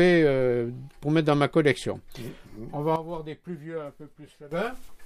euh, pour mettre dans ma collection. On va avoir des plus vieux un peu plus là-bas.